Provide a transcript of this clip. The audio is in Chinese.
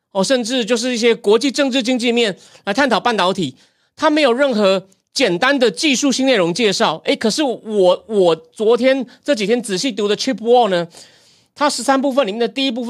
哦，甚至就是一些国际政治经济面来探讨半导体，它没有任何。简单的技术性内容介绍，哎，可是我我昨天这几天仔细读的《Chip Wall》呢，它十三部分里面的第一部